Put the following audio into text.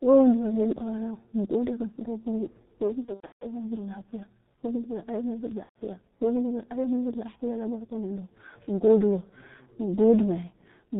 wunduwa nini daiu mu gadiro, puro puro, proguro aye nini gɨn lapiya, proguru aye mini gɨn lapiya, proguru aye mini la barka mondo mu godiro min godimai, min